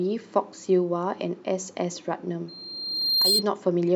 Fock Siew Wah and S S Ratnam are you not familiar